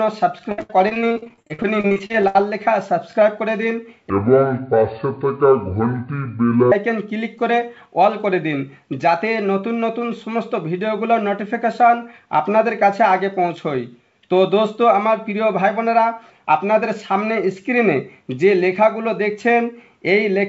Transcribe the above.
subscribe করেননি এখনই নিচে লাল লেখা সাবস্ক্রাইব করে দিন এবং পাশে থাকা ঘন্টি বেলাইকেন ক্লিক করে অল করে দিন যাতে নতুন নতুন সমস্ত ভিডিওগুলোর নোটিফিকেশান আপনাদের কাছে আগে পৌঁছয় তো দোস্ত আমার প্রিয় ভাই বোনেরা আপনাদের সামনে স্ক্রিনে যে লেখাগুলো দেখছেন এই